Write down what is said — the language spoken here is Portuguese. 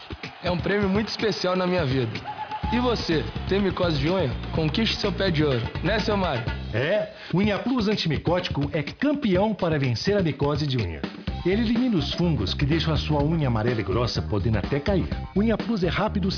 É um prêmio muito especial na minha vida. E você, tem micose de unha? Conquiste seu pé de ouro, né, seu Mário? É, o Unha Plus antimicótico é campeão para vencer a micose de unha. Ele elimina os fungos que deixam a sua unha amarela e grossa, podendo até cair. O Unha Plus é rápido,